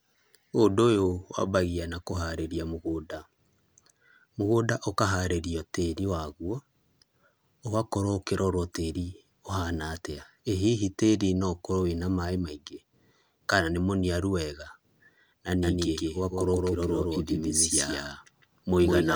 Ũndũ ũyũ wambagia na kũharĩria mũgũnda, mũgũnda ũkaharĩrio tĩri waguo. Ũgakorwo ũkĩrorwo tĩri ũhana atia, ĩ hihi tĩri no ũkorwo wĩna maaĩ maingĩ, kana nĩ mũniaru wega? Na ningĩ ũgakorwo ũkĩrorwo ithimi cia mũigana